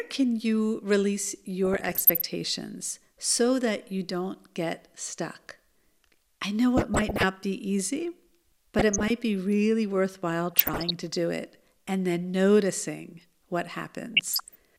can you release your expectations so that you don't get stuck? I know it might not be easy, but it might be really worthwhile trying to do it and then noticing what happens.